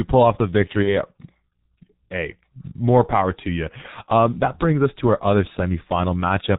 pull off the victory, uh, hey, more power to you. Um, that brings us to our other semifinal matchup